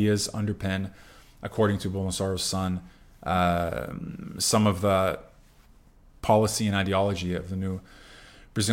ideas underpin, according to Bolnasaro's son, uh, some of the policy and ideology of the new Brazilian